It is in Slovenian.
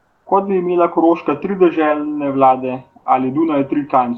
Kot bi imela Koroška tri deželne vlade ali Dunaj tri